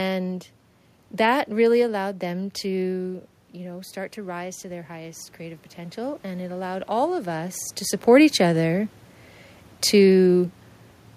And that really allowed them to, you know, start to rise to their highest creative potential. And it allowed all of us to support each other to